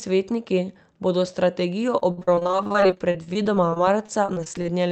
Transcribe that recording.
svetniki bodo strategijo obravnavali predvidoma marca naslednje